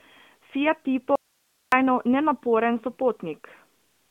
Fiat tipo skrajno nenaporen sopotnik.